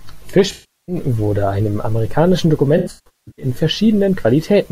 Fischbein wurde einem amerikanischen Dokument zufolge in verschiedenen Qualitäten